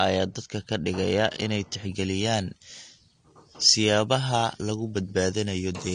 ayaa dadka ka dhigaya inay tixgeliyaan siyaabaha lagu badbaadinayo